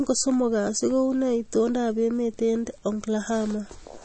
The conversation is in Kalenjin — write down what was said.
kosomok kasi kounee itondoab emet eng Oklahoma